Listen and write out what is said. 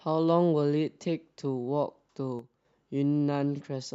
how long will it take to walk to Yunnan Crescent